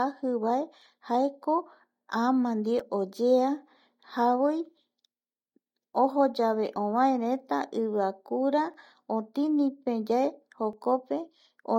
jajivae jaeko ama ndie oyea javoi ojo yave ovaereta iviakura otinipeyae jokope